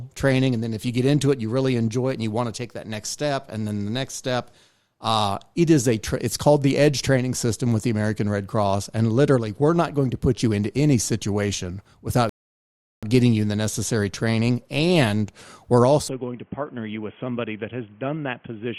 training, and then if you get into it, you really enjoy it, and you want to take that next step, and then the next step. Uh, it is a tra- it's called the Edge Training System with the American Red Cross, and literally, we're not going to put you into any situation without getting you the necessary training, and we're also going to partner you with somebody that has done that position